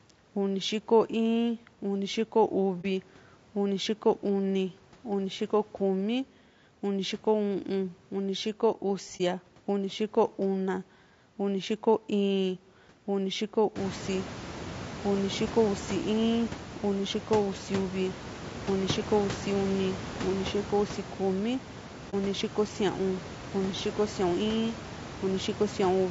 uni xiko in, uni xiko uvi, uni xiko uni, uni xiko kumi, uni xiko u´un, uni xiko iñu, uni xiko usia, uni xiko una, uni xiko íín, uni xiko usi, uni xiko usi in, uni xiko usi uvi, uni xiko usi uni, uni xiko usi kumi, uni xiko sia´un, uni xiko sia´un in, uni xiko sia´un